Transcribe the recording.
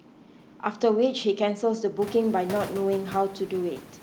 after which he cancels the booking by not knowing how to do it